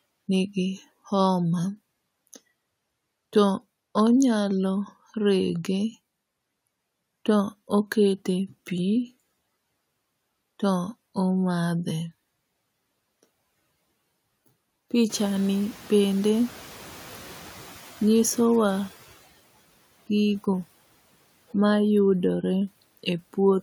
nigi homa to onyalo rege to okete e pi to omadhe. Pichani bende nyiso wa gigo mayudore e puothe